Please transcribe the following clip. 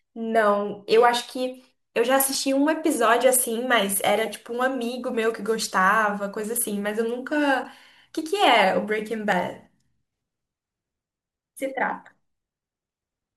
não. Eu acho que eu já assisti um episódio assim, mas era tipo um amigo meu que gostava, coisa assim, mas eu nunca. O que que é o Breaking Bad? Se trata.